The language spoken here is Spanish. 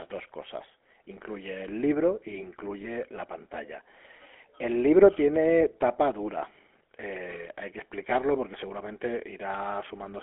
dos cosas. Incluye el libro e incluye la pantalla. El libro tiene tapa dura. Eh, hay que explicarlo porque seguramente irá sumándose